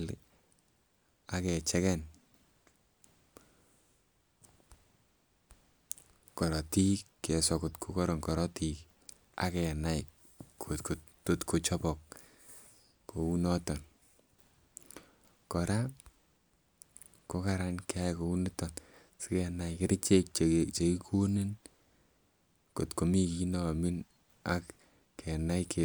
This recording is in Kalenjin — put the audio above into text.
skecheken korotik keswa kot kokararan korotik ak kenai kot kotot kochobok ,koraa ko Karan kyai kouni sikenai kerichek chekikonon kot komi kit neamin ak kenai